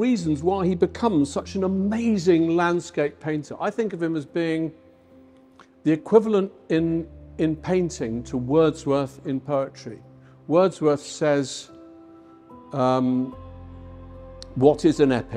reasons why he becomes such an amazing landscape painter. I think of him as being the equivalent in, in painting to Wordsworth in poetry. Wordsworth says, um, What is an epic?